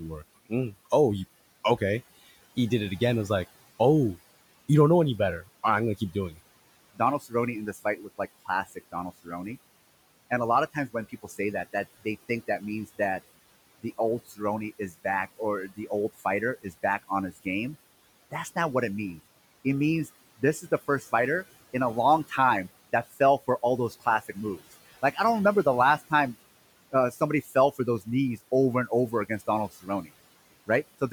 it worked. mm, oh, you okay. He did it again. It was like, oh, you don't know any better. I'm gonna keep doing it. Donald Cerrone in this fight looked like classic Donald Cerrone. And a lot of times when people say that, that they think that means that the old Cerrone is back or the old fighter is back on his game. That's not what it means. It means this is the first fighter in a long time that fell for all those classic moves. Like I don't remember the last time uh, somebody fell for those knees over and over against Donald Cerrone, right? So